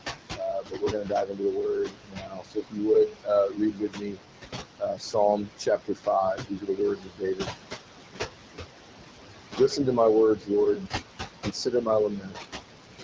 uh, but we're going to dive into the Word now. So if you would, uh, read with me uh, Psalm chapter 5. These are the words of David. Listen to my words, Lord. Consider my lament.